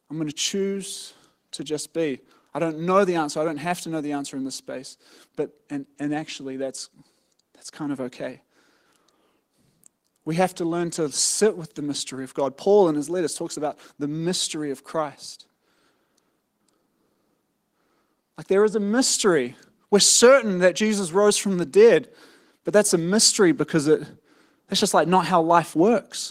I'm going to choose to just be. I don't know the answer. I don't have to know the answer in this space. But and, and actually that's that's kind of okay. We have to learn to sit with the mystery of God. Paul in his letters talks about the mystery of Christ. Like there is a mystery. We're certain that Jesus rose from the dead, but that's a mystery because it that's just like not how life works.